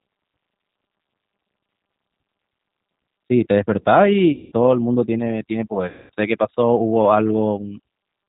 Sí, te despertás y todo el mundo tiene, tiene poderes. sé qué pasó, hubo algo, un